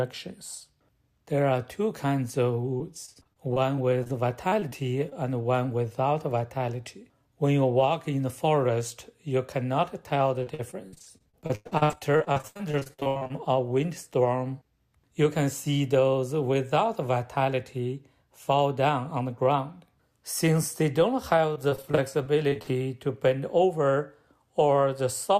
directions. There are two kinds of woods, one with vitality and one without vitality. When you walk in the forest, you cannot tell the difference. But after a thunderstorm or windstorm, you can see those without vitality fall down on the ground. Since they don't have the flexibility to bend over or the